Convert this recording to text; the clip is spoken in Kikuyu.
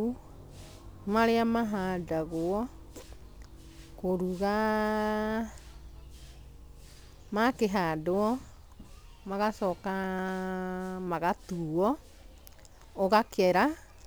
marĩa mahandagwo, kũruga. Makĩhandwo, magacoka magatuo, ũgakera,